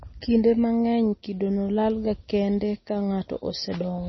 Kinde mang'eny, kidono lalga kende ka ng'ato osedongo.